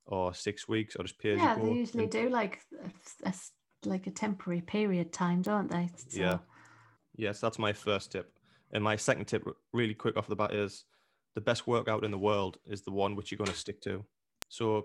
or six weeks, or just pay. Yeah, they usually and, do like a, a, like a temporary period time, don't they? So. Yeah. Yes, that's my first tip, and my second tip, really quick off the bat, is the best workout in the world is the one which you're going to stick to. So